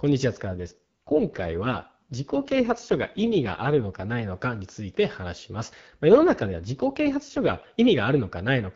こんにちは、塚田です。今回は自己啓発書が意味があるのかないのかについて話します。世の中では自己啓発書が意味があるのかないの